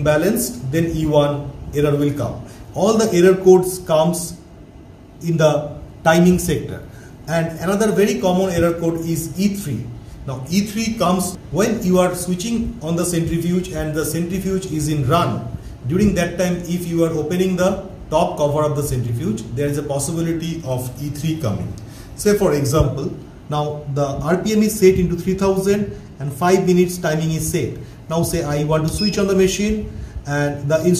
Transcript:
imbalanced, then E1 error will come. All the error codes comes in the timing sector. And another very common error code is E3. Now E3 comes when you are switching on the centrifuge and the centrifuge is in run. During that time, if you are opening the top cover of the centrifuge, there is a possibility of E3 coming. Say for example, now the RPM is set into 3000 and 5 minutes timing is set. Now say I want to switch on the machine and the